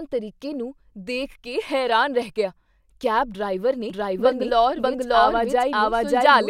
ਤਰੀਕੇ ਨੂੰ ਦੇਖ ਕੇ ਹੈਰਾਨ ਰਹਿ ਗਿਆ, ਕੈਬ ਡਰਾਈਵਰ ਨੇ ਬੰਗਲੌਰ ਵਿੱਚ ਆਵਾਜਾਈ ਨੂੰ ਸੁਲਝਾ